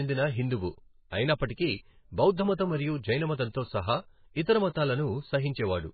చెందిన హిందువు అయినప్పటికీ బౌద్ధమతం మరియు జైనమతంతో సహా ఇతర మతాలను సహించేవాడు.